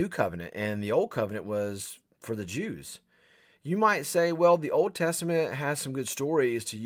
covenant, and the old covenant was for the Jews. You might say, well, the Old Testament has some good stories to